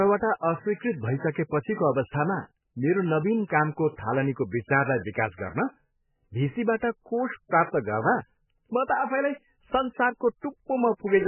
पन्ध्रवटा अस्वीकृत भइसकेपछिको अवस्थामा मेरो नवीन कामको थालनीको विचारलाई विकास गर्न भिसीबाट कोष प्राप्त गर्दा म त आफैलाई संसारको टुप्पोमा पुगेजस्तो